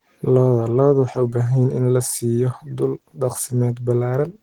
Lo'da lo'da waxay u baahan yihiin in la siiyo dhul daaqsimeed ballaaran.